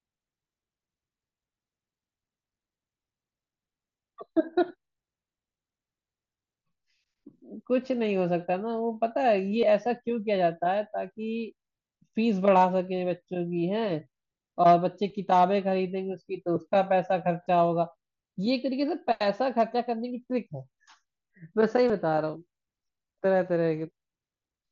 कुछ नहीं हो सकता ना वो पता है ये ऐसा क्यों किया जाता है ताकि फीस बढ़ा सके बच्चों की है और बच्चे किताबें खरीदेंगे उसकी तो उसका पैसा खर्चा होगा ये एक तरीके से पैसा खर्चा करने की ट्रिक है मैं सही बता रहा हूँ तरह तरह के